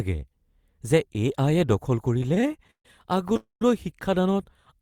লাগে যে এ.আই.য়ে দখল কৰিলে আগলৈ শিক্ষাদানত